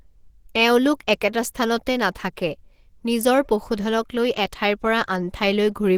এওঁলোক একেটা স্থানতে নাথাকে, নিজৰ পশুধনক লৈ এঠাইৰ পৰা আনঠাইলৈ ঘূৰি